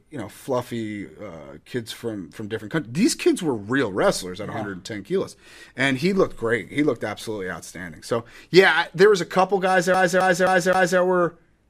you know, fluffy uh, kids from from different countries. These kids were real wrestlers at yeah. 110 kilos, and he looked great. He looked absolutely outstanding. So yeah, there was a couple guys that were